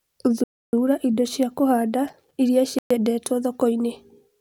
Thura indo cia kũhanda iria ciendetwo thokoinĩ